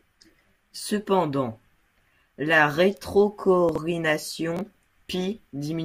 Cependant, la rétrocoorination π diminue